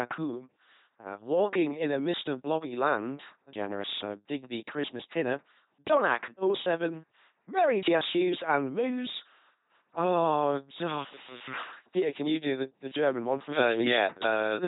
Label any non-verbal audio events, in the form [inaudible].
Dakum, uh, walking in a Mr. Blobby Land, the generous Sir Digby Christmas Tinner, Donak 07, Mary Jess Hughes, and Moose. Oh, oh f- Peter, can you do the, the German one for me, uh, please? yeah, uh, [laughs]